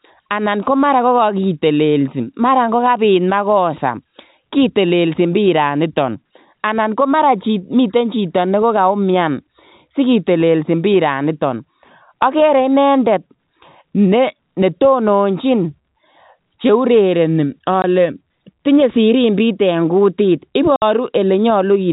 anan ko mara ko kakitelelsii mara ko kabiit makosa kitelesii mpiraan nitoon anan ko mara komiteen chitoo nekakaumian sikitelesi mpiraan nitoon agere inendet ne tononjiin che urerenie ale tinye sirimbiit en kutit ibaruu ole nyaluu